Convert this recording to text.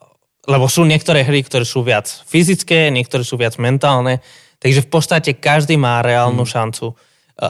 lebo sú niektoré hry, ktoré sú viac fyzické, niektoré sú viac mentálne, takže v podstate každý má reálnu hmm. šancu. Uh,